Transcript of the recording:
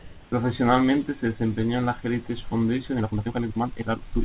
Profesionalmente, se desempeñó en la Heritage Foundation y en la Fundación Jaime Guzmán Errázuriz.